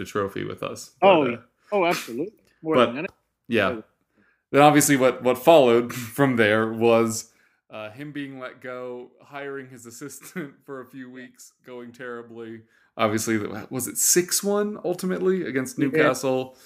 a trophy with us. But, oh, uh, Oh, absolutely. More but, than anything. Yeah. Then obviously, what what followed from there was uh, him being let go, hiring his assistant for a few weeks, going terribly. Obviously, was it six one ultimately against Newcastle? Yeah.